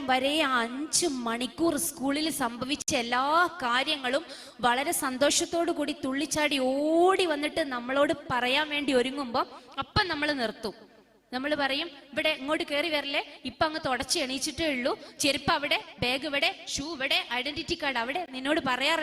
വരെ ആ അഞ്ച് മണിക്കൂർ സ്കൂളിൽ സംഭവിച്ച എല്ലാ കാര്യങ്ങളും വളരെ സന്തോഷത്തോടു കൂടി തുള്ളിച്ചാടി ഓടി വന്നിട്ട് നമ്മളോട് പറയാൻ വേണ്ടി ഒരുങ്ങുമ്പോൾ അപ്പം നമ്മൾ നിർത്തും നമ്മൾ പറയും ഇവിടെ ഇങ്ങോട്ട് കയറി വരല്ലേ ഇപ്പൊ അങ്ങ് തുടച്ച് എണീച്ചിട്ടേ ഉള്ളൂ ചെരുപ്പ് അവിടെ ബാഗ് ഇവിടെ ഷൂ ഇവിടെ ഐഡന്റിറ്റി കാർഡ് അവിടെ നിന്നോട് പറയാറില്ലേ